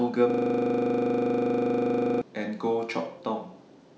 Shanmugam and Goh Chok Tong